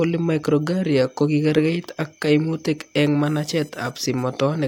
Polymicrogyria kokikekerkeit ak kaimutic eng' manacheet ab simotonik